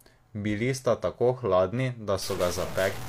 Bili sta tako hladni, da so ga zapekle